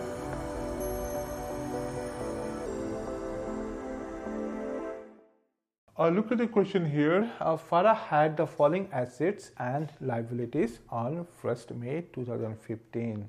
I uh, look at the question here. Uh, Farah had the following assets and liabilities on 1st May 2015.